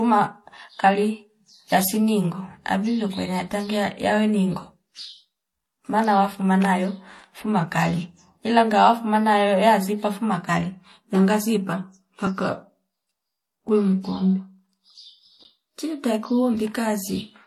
fuma kali yasimingo avivyo kuliya tangeya yawe ningo maana wafuma nayo fuma kali ila ngawa fuma nayoyo yazipa fuma kali yanga zipa paka wimkombi chiirta kumbi kazi